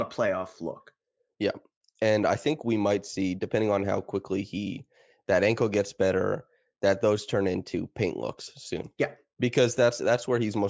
a playoff look. Yeah, and I think we might see, depending on how quickly he that ankle gets better that those turn into paint looks soon. Yeah. Because that's that's where he's most